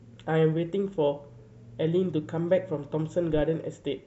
I am waiting for Aleen to come back from Thomson Garden Estate